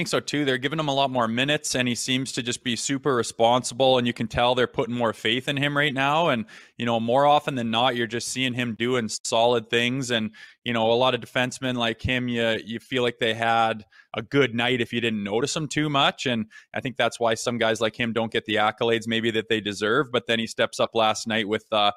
so too. They're giving him a lot more minutes, and he seems to just be super responsible. And you can tell they're putting more faith in him right now. And you know, more often than not, you're just seeing him doing solid things. And you know, a lot of defensemen like him, you you feel like they had a good night if you didn't notice them too much. And I think that's why some guys like him don't get the accolades maybe that they deserve. But then he steps up last night with uh,